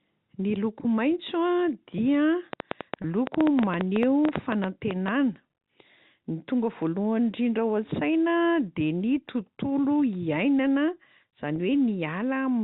Ny loko maitso a dia loko maneho fanantenana. Ny tonga voalohany ndrindra ao an-tsaina de ny tontolo iainana, zany hoe ny ala